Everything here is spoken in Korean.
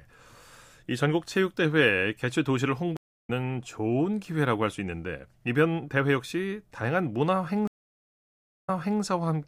이 전국 체육대회 개최 도시를 홍보할 있는 좋은 기회라고 할 수 있는데 이번 대회 역시 다양한 문화 행사와